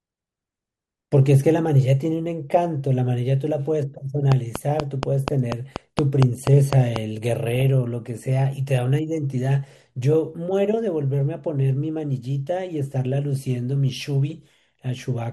Porque es que la manilla tiene un encanto, la manilla tú la puedes personalizar, tú puedes tener tu princesa, el guerrero, lo que sea, y te da una identidad. Yo muero de volverme a poner mi manillita y estarla luciendo, mi Shubi, la Chewbacca,